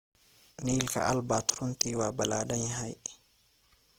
Niilka Albert runtii waa ballaadhan yahay.